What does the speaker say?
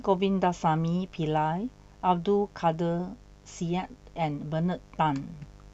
Govindasamy Pillai Abdul Kadir Syed and Bernard Tan